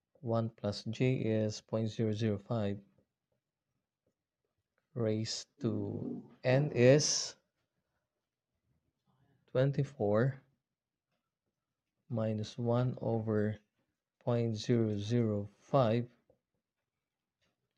1 plus J is 0.005 raised to N is 24 minus 1 over 0.005